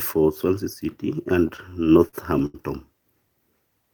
oshi Swansea City o Northamptom.